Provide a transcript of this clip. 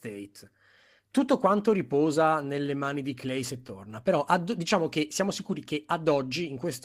State, tutto quanto riposa nelle mani di Clay se torna, però ad, diciamo che siamo sicuri che ad oggi, in questo